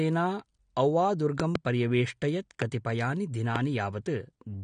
औवादुर्गं पर्यवेष्टयत् कतिपयानि दिनानि यावत्